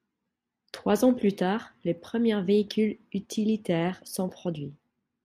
Trois ans plus tard, les premiers véhicules utilitaires sont produits.